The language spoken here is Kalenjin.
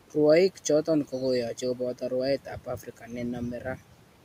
Rwoik choton kokoyoche koboto rwaet tab Afrika nenome ra.